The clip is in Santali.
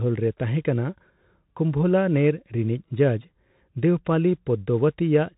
ᱨᱮᱭ ᱛᱟᱸᱦᱮ ᱠᱟᱱᱟ, ᱠᱩᱢᱵᱷᱞᱟᱱᱮᱨ ᱨᱤᱱᱤᱡ ᱡᱟᱡᱽ ᱫᱮᱣᱯᱟᱞᱤ ᱯᱟᱫᱫᱟᱣᱚᱛᱤ ᱭᱟᱜ